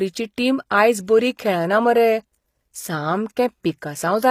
Team आयज बरी खेळना मरे. सामकें पिकासांव